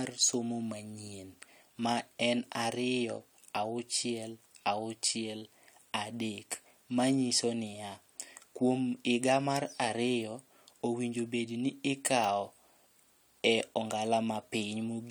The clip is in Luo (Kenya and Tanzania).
mar somo manyien, ma en ariyo auchiel auchiel adek. Ma nyiso niya, kuom higa mar ariyo owinjo bedni ikawo e ongala mapiny